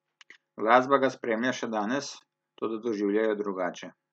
Glasba ga spremlja še danes, toda doživlja jo drugače.